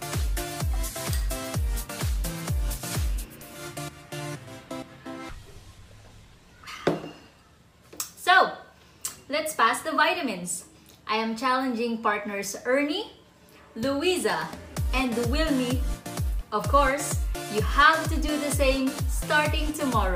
So, let's pass the vitamins. I am challenging partners Ernie, Louiza, and Wilmie, of course, you have to do the same starting tomorrow.